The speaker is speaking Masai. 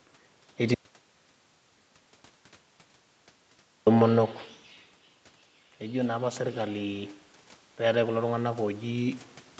netii intomonok ejo naa apa sirkali peetae kulo tung'anak oji